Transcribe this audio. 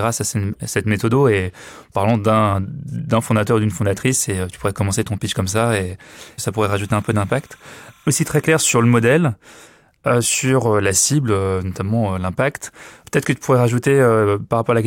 grâce à cette, méthode. Et parlons d'un fondateur, ou d'une fondatrice, et tu pourrais commencer ton pitch comme ça, et ça pourrait rajouter un peu d'impact. Aussi très clair sur le modèle. Euh, sur euh, la cible, euh, notamment l'impact. Peut-être que tu pourrais rajouter, par rapport à la